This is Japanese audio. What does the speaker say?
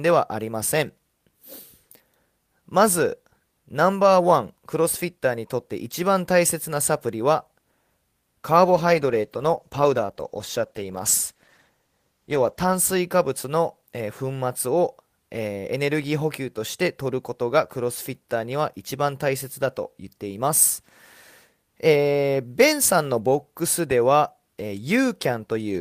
ではありません。まず、ナンバーワン、クロスフィッターにとって一番大切なサプリは、カーボハイドレートのパウダーとおっしゃっています。要は炭水化物の、えー、粉末を、えー、エネルギー補給として取ることがクロスフィッターには一番大切だと言っています。えー、ベンさんのボックスでは、えー、ユーキャンとい